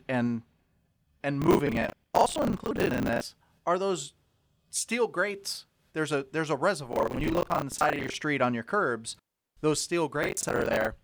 and and moving it. Also included in this are those steel grates. There's a there's a reservoir. When you look on the side of your street on your curbs, those steel grates that are there,